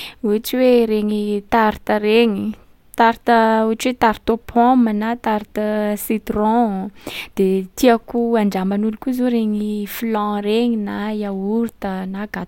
ohatsy hoe regny tarte regny. Tarte ohatry hoe tarte aux pommes na tarte citron. De tiàko andraman’olo koa zao regny flan regny na yaourt a, na